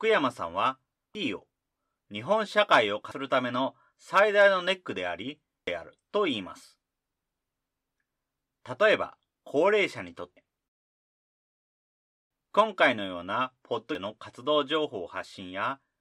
山さんは IT を日本社会を活するための最大のネックであり、であると言います。例えば、高齢者にとって。今回のような、ポッドでの活動情報発信や、